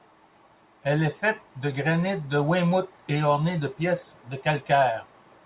Elle est faite de granit de Weymouth et ornée de pièces de calcaire.